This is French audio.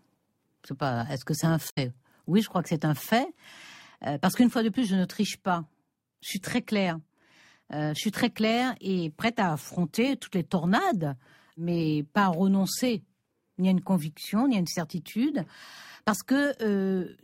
c'est pas. Est-ce que c'est un fait Oui, je crois que c'est un fait. Euh, parce qu'une fois de plus, je ne triche pas. Je suis très claire. Euh, je suis très claire et prête à affronter toutes les tornades, mais pas à renoncer ni à une conviction, ni à une certitude, parce que euh,